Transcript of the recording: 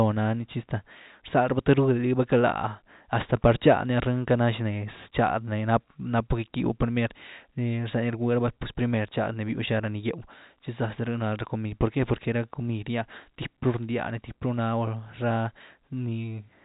naany chi hasta r-zal ra th rwëed liga valka la, hasta par chadny ah rinka na shnes chadny napú kat kibiu´primer ni za ni rg>uraba pues primer chady ni viusha ra ni gyeu´chi zas de rhi nal ra comid ¿por qué? Porque ra comid gya typru rndiany typru na ra